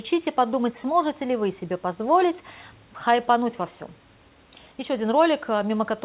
изучить и подумать, сможете ли вы себе позволить хайпануть во всем. Еще один ролик, э, мимо